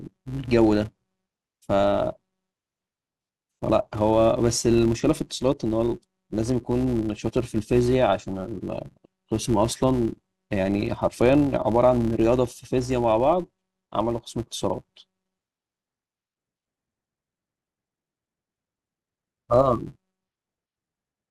والجو ده ف لا هو بس المشكلة في الاتصالات إن هو لازم يكون شاطر في الفيزياء عشان القسم أصلا يعني حرفيا عبارة عن رياضة في فيزياء مع بعض عملوا قسم اتصالات اه